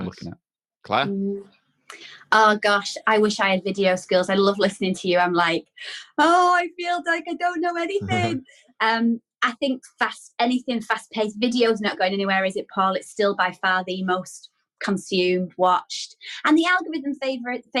nice. looking at. Clare. Mm-hmm oh gosh, I wish I had video skills. I love listening to you. I'm like, oh, I feel like I don't know anything. um, I think fast anything fast paced video's not going anywhere, is it, Paul? It's still by far the most consumed, watched. And the algorithm favor,